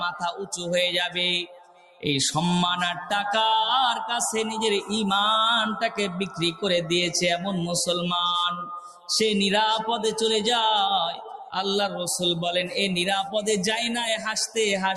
মাথা উঁচু হয়ে যাবে এই সম্মান আর টাকার কাছে নিজের ইমানটাকে বিক্রি করে দিয়েছে এমন মুসলমান সে নিরাপদে চলে যায় আল্লাহ রসুল বলেন এ নিরাপদে যায় না হাসতে